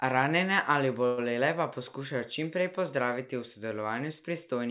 Ranjene ali obolele pa poskušajo čim prej pozdraviti v sodelovanju s pristojnim